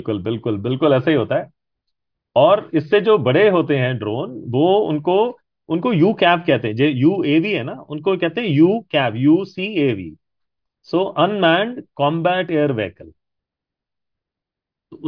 बिल्कुल बिल्कुल बिल्कुल ऐसा ही होता है और इससे जो बड़े होते हैं ड्रोन वो उनको उनको यू कैव कहते हैं जो यू एवी है ना उनको कहते हैं UCAV U C AV so unmanned combat air vehicle